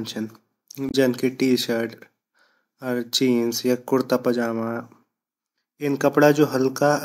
छिन जन की टी-शर्ट जीन्स अर कुरता-पजामा इन कपडा जु हल्का